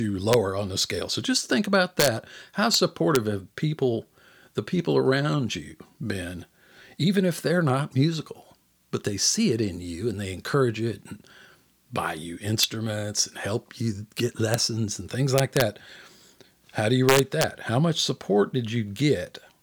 you lower on the scale so just think about that how supportive have people the people around you been even if they're not musical but they see it in you and they encourage it and buy you instruments and help you get lessons and things like that how do you rate that? How much support did you get?